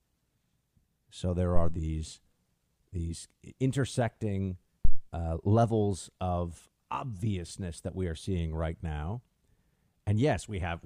So there are these these intersecting uh, levels of obviousness that we are seeing right now. And yes, we have